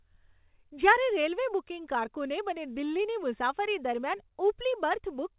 જ્યારે railway booking કારકુને મને દિલ્હીની મુસાફરી દરમિયાન ઉપલી બર્થ બુક